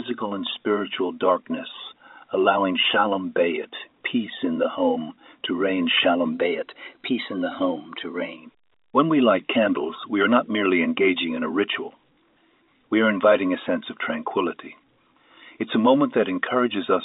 physical and spiritual darkness allowing shalom bayit, peace in the home, to reign shalom bayit, peace in the home to reign. When we light candles, we are not merely engaging in a ritual. We are inviting a sense of tranquility. It's a moment that encourages us